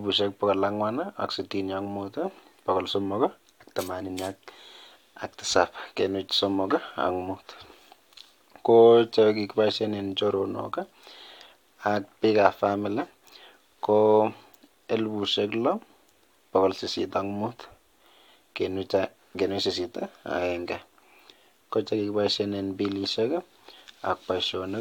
eblebushek pokol angwan ak sitini ak mut, pokol somok themanini ak tisap kenuch somok ak mut. Ko che kikiboisien en choronok ak bik ab family ko elebushek lo, pokol sisit ak mut kenuch sisit ak agenge. Ko che kikiboisien en bilishek ak boisionik